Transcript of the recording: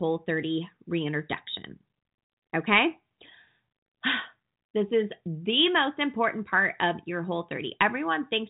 whole 30 reintroduction. Okay? This is the most important part of your whole 30. Everyone thinks